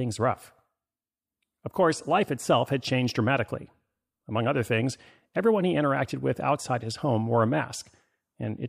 things rough. Of course, life itself had changed dramatically. Among other things, everyone he interacted with outside his home wore a mask, and it's